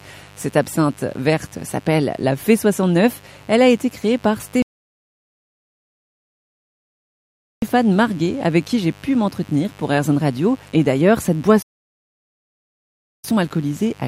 Cette absinthe verte s'appelle la Fée 69. Elle a été créée par Stéphane Marguet, avec qui j'ai pu m'entretenir pour Airzone Radio. Et d'ailleurs, cette boisson alcoolisée a